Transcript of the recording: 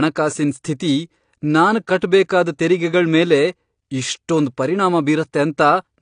ಹಣಕಾಸಿನ್ ಸ್ಥಿತಿ ನಾನ್ ಕಟ್ಬೇಕಾದ್ ತೆರಿಗೆಗಳ್ಮೇಲೆ ಇಷ್ಟೊಂದ್ ಪರಿಣಾಮ ಬೀರತ್ತೆ ಅಂತ